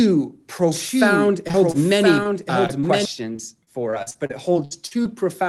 two profound, holds many uh, questions for us, but it holds two profound